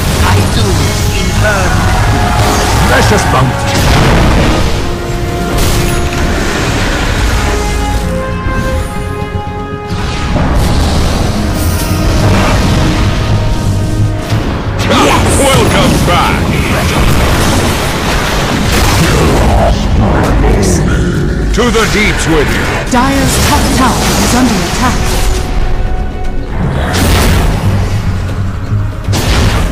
I do in her. Precious bounty. To the deeps with you. Dire's top tower is under attack.